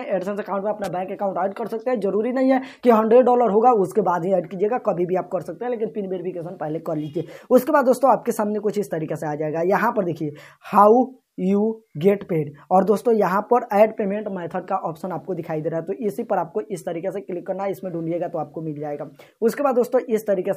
AdSense account में अपना bank account add कर सकते हैं जरूरी नहीं है कि हंड्रेड डॉलर होगा उसके बाद ही ऐड कीजिएगा कभी भी आप कर सकते हैं लेकिन पिन वेरिफिकेशन पहले कर लीजिए उसके बाद दोस्तों आपके सामने कुछ इस तरीके से आ जाएगा यहाँ पर देखिए हाउ यू गेट पेड और दोस्तों यहाँ पर ऐड पेमेंट मेथड का ऑप्शन आपको दिखाई दे रहा है तो इसी पर आपको इस तरीके से क्लिक करना इसमें ढूंढिएगा तो आपको मिल जाएगा उसके बाद दोस्तों इस तरीके